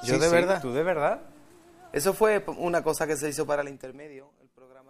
yo de verdad. Tú de verdad. Eso fue una cosa que se hizo para el intermedio, el programa